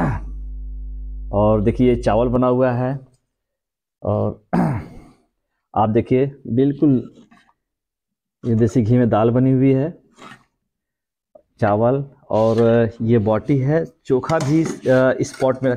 और देखिए ये चावल बना हुआ है और आप देखिए बिल्कुल ये देसी घी में दाल बनी हुई है चावल और ये बॉटी है चोखा भी इस पॉट में